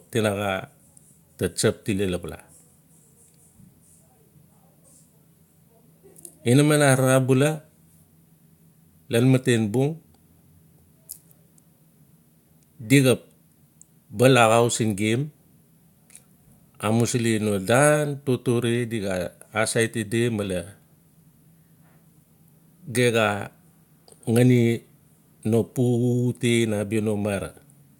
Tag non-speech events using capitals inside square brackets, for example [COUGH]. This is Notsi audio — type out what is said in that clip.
tinaxa ta tsap tile lapala. Inaman arara bula ian maten bung [NOISE] dixap bal axau siin gem amusili no daan totore di xa asaiti di male ge xa ngani nopun xuxute ina abia no mara.